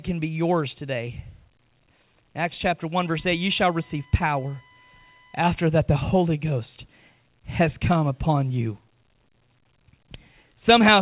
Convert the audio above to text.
can be yours today. Acts chapter 1 verse 8, you shall receive power after that the Holy Ghost has come upon you. Somehow